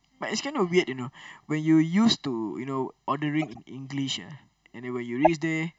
but it's kinda weird you know when you used to you know ordering English ah and then when you reach there